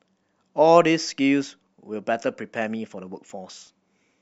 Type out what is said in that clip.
all these skills will better prepare me for the workforce